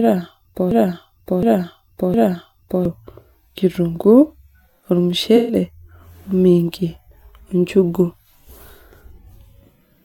kitunguu ormushele o miingi o njugu.